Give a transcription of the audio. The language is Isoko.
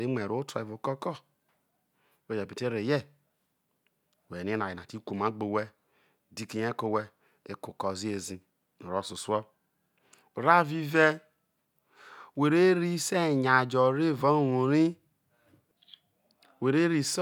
muerohoto evao oko̱ ko̱ whe̱ je̱ bete rehie whe̱re̱ rie̱ no̱ aye na biti kuomagbe owhe̱, dikihe, ke̱ owhe̱, ko̱ oko̱ zi ezi, oro o̱sosuo o̱ro̱ avo̱ ive̱ whe re rri so eyao je̱ rro̱ evao vioou rai, whe re̱ rri